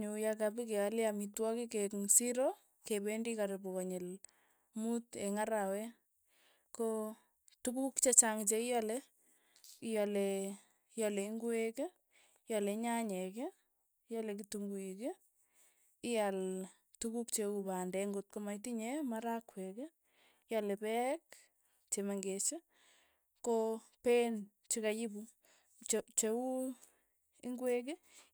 yakapekeale amitwogik eng' siro, kependi karipu konyil mut eng' arawet, ko tukuk che chang che iaale, iaale iale ingwek, iale nyanyek, iale kitunguik, ial tukuk che uu pandek ng'ot ko maitinye, marakwek, iale peek chemeng'ech, ko peen chekaiipu, che cheuu ingwek